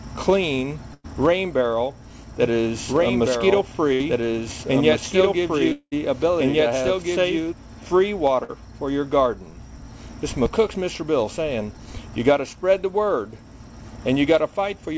clean rain barrel that is uh, mosquito free and yet still gives you the ability to have safe, free water for your garden. This is McCook's Mr. Bill saying, you got to spread the word and you got to fight for your